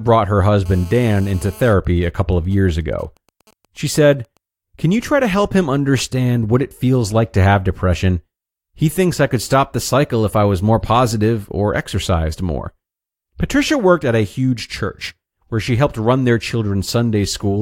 brought her husband Dan into therapy a couple of years ago. She said, Can you try to help him understand what it feels like to have depression? He thinks I could stop the cycle if I was more positive or exercised more. Patricia worked at a huge church where she helped run their children's Sunday school